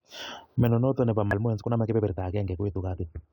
Mnyondo noton nebo malmoense koname kebeberta agenge, koetu katit